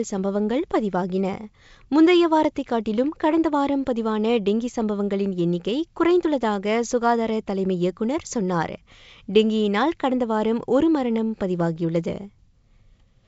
சம்பவங்கள் பதிவாகின முந்தைய வாரத்தை காட்டிலும் கடந்த வாரம் பதிவான டெங்கி சம்பவங்களின் எண்ணிக்கை குறைந்துள்ளதாக சுகாதார தலைமை இயக்குநர் சொன்னார் டெங்கியினால் கடந்த வாரம் ஒரு மரணம் பதிவாகியுள்ளது